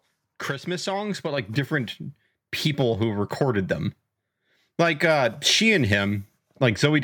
Christmas songs, but like different people who recorded them. Like uh she and him, like Zooey